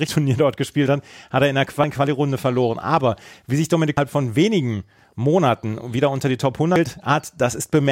richtig Turnier dort gespielt hat, hat er in der Quali Quali-Runde verloren. Aber wie sich Dominik innerhalb von wenigen Monaten wieder unter die Top 100 gespielt hat, das ist